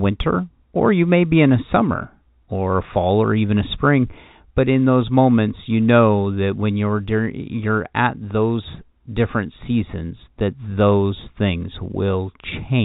winter, or you may be in a summer, or a fall, or even a spring. But in those moments, you know that when you're you're at those different seasons, that those things will